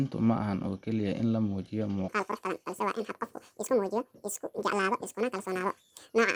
maahan oo kaliye in lamujiyo muqaal qurux badan balse in hab gofku iskumujiyo, iskunakalsonado, noca